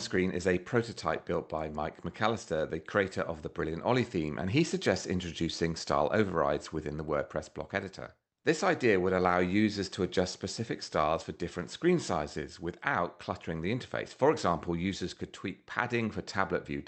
screen is a prototype built by Mike McAlister, the creator of the Brilliant Ollie theme, and he suggests introducing style overrides within the WordPress block editor. This idea would allow users to adjust specific styles for different screen sizes without cluttering the interface. For example, users could tweak padding for tablet view